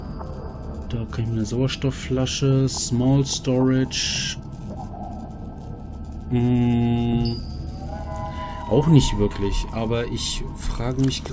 Da kann ich mir eine Sauerstoffflasche, Small Storage. Hm, auch nicht wirklich, aber ich frage mich